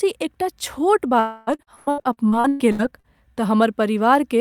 एकटा छोट बात पर हमर अपमान केलक तऽ हमर परिवारकेँ